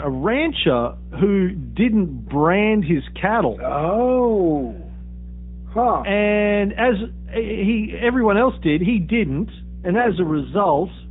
a rancher who didn't brand his cattle. Oh, huh. And as he, everyone else did, he didn't. And right. as a result,